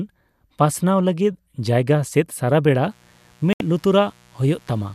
ᱯᱟᱥᱱᱟᱣ ᱞᱟᱹᱜᱤᱫ ᱡᱟᱭᱜᱟ ᱥᱮᱫ ᱥᱟᱨᱟ ᱵᱮᱲᱟ ᱢᱮᱫ ᱞᱩᱛᱩᱨᱟᱜ ᱦᱳᱭᱳᱜᱼᱛᱟᱢᱟ